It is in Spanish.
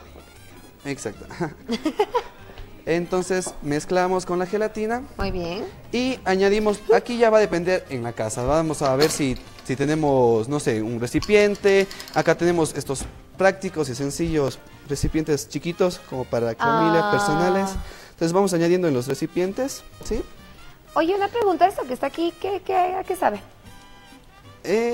Exacto. Entonces mezclamos con la gelatina. Muy bien. Y añadimos, aquí ya va a depender en la casa. Vamos a ver si, tenemos, no sé, un recipiente. Acá tenemos estos prácticos y sencillos recipientes chiquitos como para familia, ah. personales. Entonces vamos añadiendo en los recipientes, ¿sí? Oye, una pregunta, esto que está aquí, ¿qué, qué sabe?